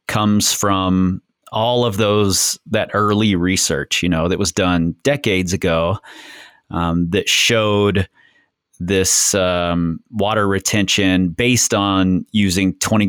comes from all of those that early research, you know, that was done decades ago, um, that showed this um, water retention based on using 20